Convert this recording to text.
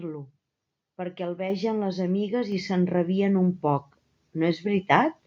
perquè el vegen les amigues i s'enrabien un poc..., no és veritat?